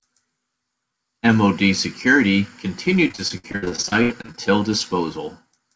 MoD security continued to secure the site until disposal.